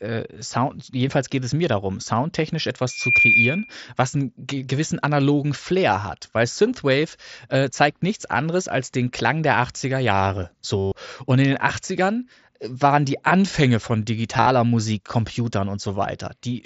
äh, Sound, jedenfalls geht es mir darum, soundtechnisch etwas zu kreieren, was einen gewissen analogen Flair hat. Weil Synthwave äh, zeigt nichts anderes als den Klang der 80er Jahre. So. Und in den 80ern waren die Anfänge von digitaler Musik, Computern und so weiter. Die